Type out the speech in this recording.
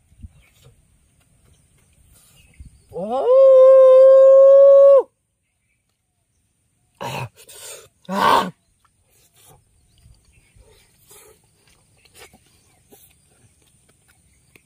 아!